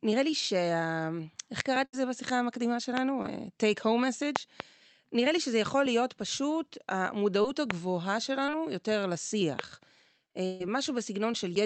נראה לי ש... איך קראת לזה בשיחה המקדימה שלנו? אה, take home message. נראה לי שזה יכול להיות פשוט המודעות הגבוהה שלנו יותר לשיח. אה, משהו בסגנון של ידע